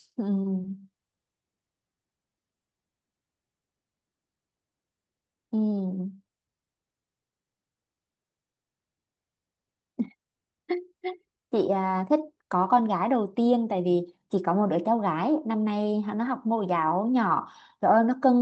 Ừ. Ừ. Chị à, thích có con gái đầu tiên tại vì chỉ có một đứa cháu gái năm nay nó học mẫu giáo nhỏ trời ơi nó cưng